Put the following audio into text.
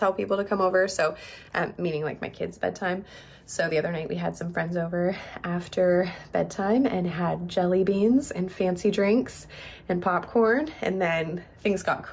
tell people to come over. So um, meaning like my kids bedtime. So the other night we had some friends over after bedtime and had jelly beans and fancy drinks and popcorn. And then things got